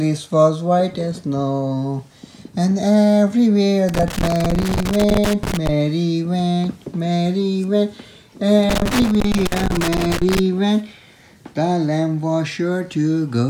fleece was white as snow. And everywhere that Mary went, Mary went, Mary went, everywhere Mary went, the lamb was sure to